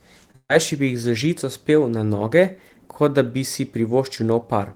Rajši bi jih z žico spel na noge, kot da bi si privoščil nov par.